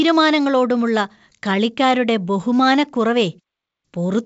തീരുമാനങ്ങളോടുമുള്ള കളിക്കാരുടെ ബഹുമാനക്കുറവേ, പൊറുത്തൂട.